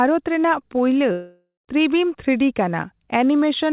ᱵᱷᱟᱨᱚᱛ ᱨᱮᱱᱟᱜ ᱯᱩᱭᱞᱳ ᱿ᱛᱨᱤᱵᱤᱢ ᱓ᱰᱤ ᱠᱟᱱᱟ, ᱮᱱᱤᱢᱮᱥᱚᱱ